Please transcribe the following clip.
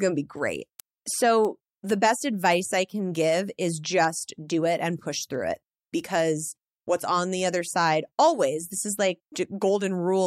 going to be great. So, the best advice I can give is just do it and push through it because what's on the other side always this is like golden rule